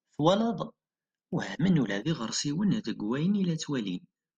Twalaḍ! Wehmen ula d iɣersiwen deg wayen i la ttwalin.